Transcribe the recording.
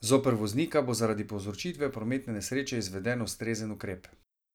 Zoper voznika bo zaradi povzročitve prometne nesreče izveden ustrezen ukrep.